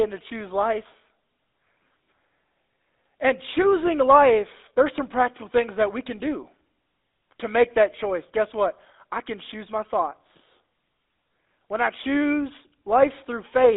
and to choose life. And choosing life, there's some practical things that we can do to make that choice. Guess what? I can choose my thoughts. When I choose life through faith,